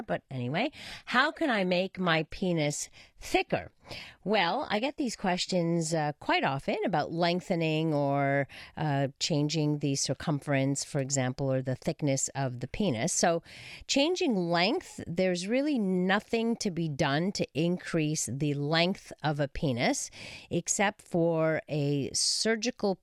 but anyway, how can I make my penis thicker? Well, I get these questions uh, quite often about lengthening or uh, changing the circumference, for example, or the thickness of the penis. So, changing length, there's really nothing to be done to increase the length of a penis except for a surgical